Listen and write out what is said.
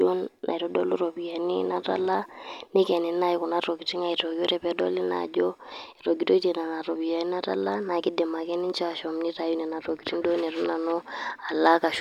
duo naitodolu irropiyiani natalaa. Neikeni naaji kuna tokitin aitoki, ore pee edoli na aajo etogiroyie duo nena ropiyiani natalaa, naa kidim ake ninche ashom neitayu nena tokitin neitu duo alak. Ashu